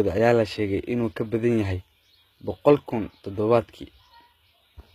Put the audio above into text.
ayaa la sheegay in uu ka badan yahay £100,000 todobaadkii.